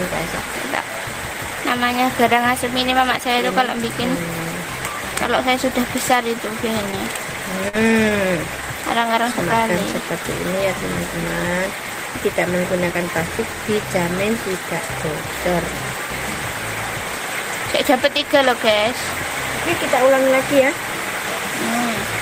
biasa ya. kita namanya garang asem ini mamak saya itu kalau bikin kalau saya sudah besar itu biasanya hmm. arang hmm. sekali seperti ini ya teman-teman tidak menggunakan plastik dijamin tidak bocor saya dapat tiga loh guys ini kita ulang lagi ya hmm.